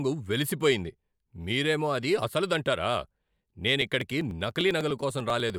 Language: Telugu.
రంగు వెలిసిపోయింది, మీరేమో అది అసలుదంటారా? నేనిక్కడకి నకిలీ నగల కోసం రాలేదు!